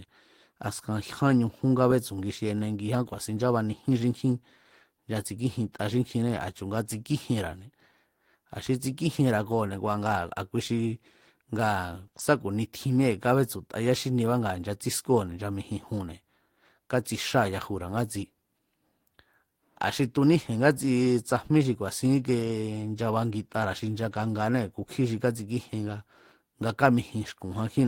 askan jyánñujún kábetsu̱nji enengiján ku̱a̱sin nchábanijín xínkjín nchatsikíjinta xíkjinée̱ a̱chu̱ nga tsikíjienra̱ne̱ a̱ xi tsikíjienra̱ koo̱ne̱ ngua̱ ngaa̱ a̱ kui xi ngaa̱ sá ku̱ni tjinnée̱ ngaa̱ kábetsu̱ta yá xíniebá ngaa̱ nchatsískóo̱ne̱ nchamijinjunne̱, kátsixáa̱ yajura̱ ngátsi a̱ xi tuníji̱e̱n ngátsi tsajmí xi ku̱a̱sín íkie nchabangitara̱ kangaanée̱ kukjí xi kátsikíjien nga kámijin xku̱njankjínne̱